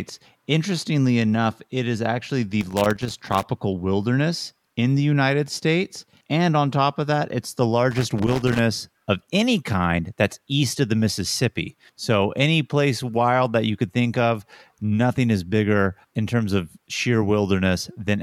Interestingly enough, it is actually the largest tropical wilderness in the United States. And on top of that, it's the largest wilderness of any kind that's east of the Mississippi. So, any place wild that you could think of, nothing is bigger in terms of sheer wilderness than